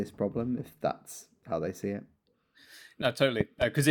problem if that's how they see it. No, totally. Because uh, in